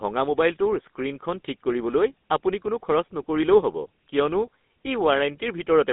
ভঙা মোবাইলটোৰ স্ক্ৰীণখন ঠিক কৰিবলৈ আপুনি কোনো খৰচ নকৰিলেও হ’ব কিয়নো ই ৱাৰেণ্টিৰ ভিতৰতে